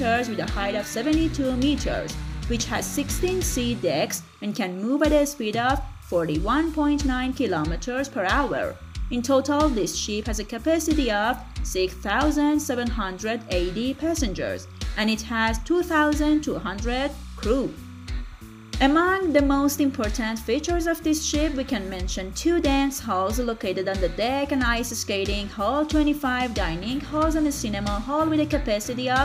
meters with a height of 72 meters, which has 16 sea decks and can move at a speed of 41.9 kilometers per hour. In total, this ship has a capacity of 6,780 passengers and it has 2,200 crew. Among the most important features of this ship, we can mention two dance halls located on the deck, an ice skating hall, 25 dining halls and a cinema hall with a capacity of